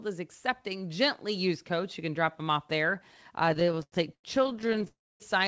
is accepting gently used coats. You can drop them off there. Uh, they will take children's